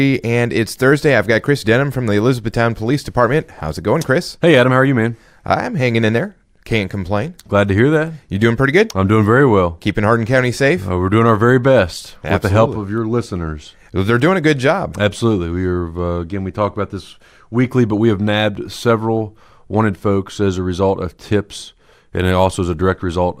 and it's Thursday. I've got Chris Denham from the Elizabethtown Police Department. How's it going, Chris? Hey, Adam, how are you, man? I'm hanging in there. Can't complain. Glad to hear that. You doing pretty good? I'm doing very well. Keeping Hardin County safe? Uh, we're doing our very best with the help of your listeners. They're doing a good job. Absolutely. We are, uh, again, we talk about this weekly, but we have nabbed several wanted folks as a result of tips, and it also is a direct result